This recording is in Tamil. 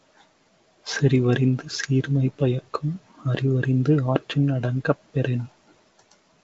செறிவறிந்து சீர்மை பயக்கும் அறிவறிந்து ஆற்றின் அடங்கப் பெறின்